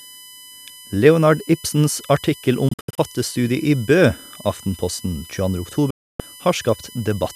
Leonard Ibsens artikkel om forfatterstudiet i Bø (Aftenposten 22. oktober) har skapt debatt.